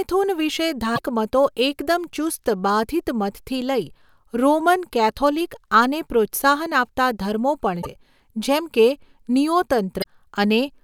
વિષે ધાર્મિક મતો એકદમ ચુસ્ત બાધિત મતથી લઈ રોમન કેથોલિક આને પ્રોત્સાહન આપતાં ધર્મો પણ જેમકે નીઓતંત્ર અને